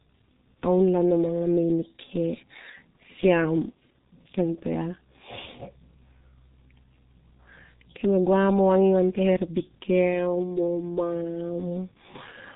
aun lano mango me in e ke. Kem me gua mo vanging vantem herbikem mo mam